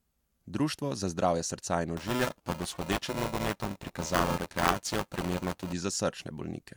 Društvo za zdravje srca in ožilja pa bo s hodečim nogometom prikazalo rekreacijo, primerno tudi za srčne bolnike.